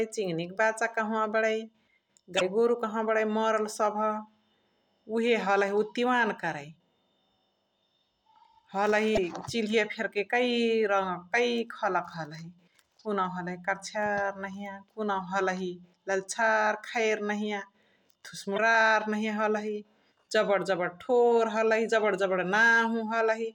चिङनी क बाचा कहवा बरै, गाई गोरु कहवा बरै मरला सभ उहे हलही उतिवान करै । हलही चिल्हलिय फेर्के कै खलका हलही कुनुहु हलही कछ्यार नहिय, कुनुहु हलही लाल्छर खैर नहिया, धुस्मुरा नहिया हलही जबड जबड थोर हलहि, जबड जबड नाहु हलही